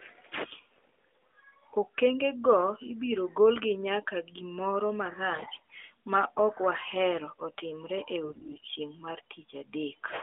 Okengego ibiro gologi nyaka gimoro marach ma ok wahero otimre e odiechieng’ mar Tich adek'' .